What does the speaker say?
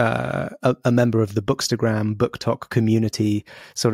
uh, a, a, member of the Bookstagram, BookTok community sort of